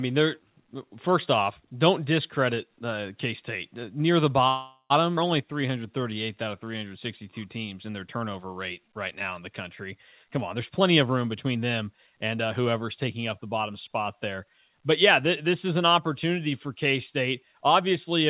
mean they're first off, don't discredit uh, K State. Uh, near the bottom, only three hundred thirty-eight out of 362 teams in their turnover rate right now in the country. Come on, there's plenty of room between them and uh, whoever's taking up the bottom spot there. But yeah, th- this is an opportunity for K State. Obviously,